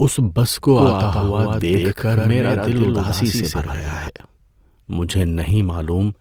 اس bus کو آتا ہوا دیکھ کر میرا دل اداسی سے بھر گیا ہے۔ مجھے نہیں معلوم